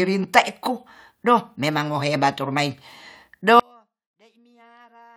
irin te ku doh memang mo hebat tu mai dohh demiara